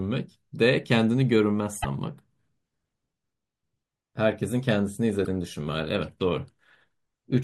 düşünmek. D. Kendini görünmez sanmak. Herkesin kendisini izlediğini düşünme hali. Evet doğru. Üç